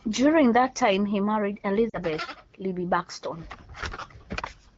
During that time, he married Elizabeth "Libbie" Buxton.